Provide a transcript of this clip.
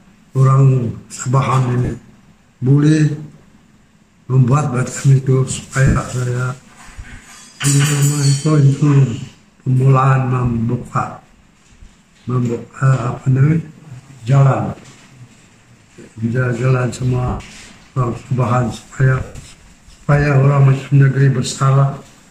orang Sabahan ini boleh membuat batam itu supaya saya ini memang itu itu pemulaan membuka membuka apa namanya jalan jalan semua orang Sabahan supaya supaya orang muslim negeri bersalah